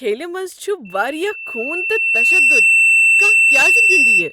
کھیلہ منٛز چھ واریاہ خوٗن تہٕ تشدُد ۔ کانٛہہ کیٛازِ گنٛدِ یہِ؟